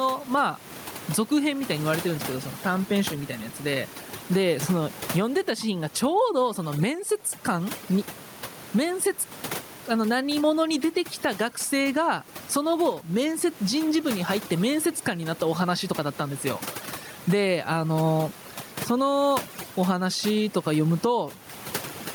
のまあ続編みたいに言われてるんですけどその短編集みたいなやつででその読んでたシーンがちょうどその面接官に面接あの何者に出てきた学生がその後面接人事部に入って面接官になったお話とかだったんですよ。であのそのお話とか読むと